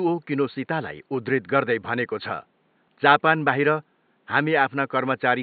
किनोसितालाई उद्धृत गर्दै भनेको छ, जापानबाहिर, हामी आफ्ना कर्मचारीहरूको